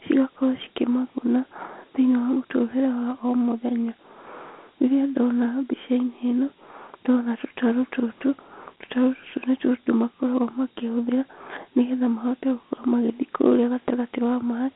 cigakorwo cikĩmaguna thĩinĩ wa mũtũrĩre wa o mũthenya. Rĩrĩa ndona mbica-inĩ ĩno ndona tũtarũ tũtũ, tũtarũ tũtũ nĩtuo andũ makoragwo makĩhũthĩra nĩ getha mahote gũkorwo magĩthiĩ kũrĩa gatagatĩ wa maĩ